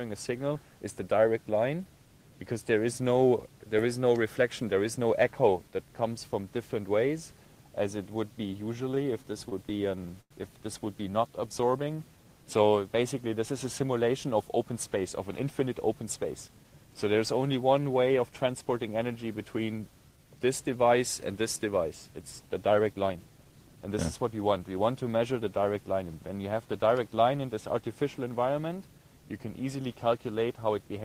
a signal, is the direct line, because there is no there is no reflection, there is no echo that comes from different ways, as it would be usually if this would be an if this would be not absorbing. So basically, this is a simulation of open space, of an infinite open space. So there's only one way of transporting energy between this device and this device. It's the direct line. And this yeah. is what we want. We want to measure the direct line. And when you have the direct line in this artificial environment, you can easily calculate how it